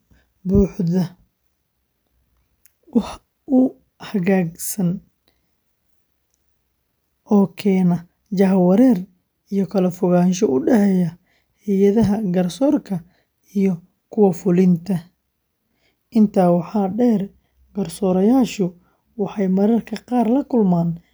buuxda u hagaagsan oo keena jahawareer iyo kala fogaansho u dhaxeeya hay’adaha garsoorka iyo kuwa fulinta. Intaa waxaa dheer, garsoorayaashu waxay mararka qaar la kulmaan